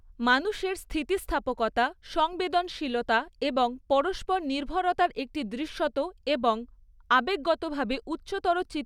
মানুষের স্থিতিস্থাপকতা, সংবেদনশীলতা এবং পরস্পর নির্ভরতার একটি দৃশ্যত এবং আবেগগতভাবে উচ্চতর